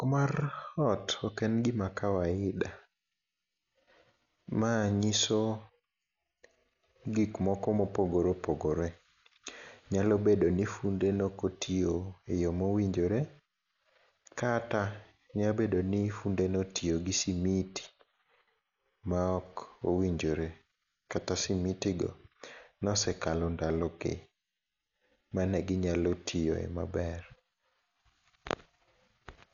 mar ot ok en gima kawaida, ma ng'iso gik moko mopogore opogore. Nyalo bedo ni funde nokotiyo e yo mowinjore, kata, nyabedo ni fundo notiyo gi simiti ma ok owinjore. Kata simiti go nosekalo ndalo gi mane ginyalo tiye maber.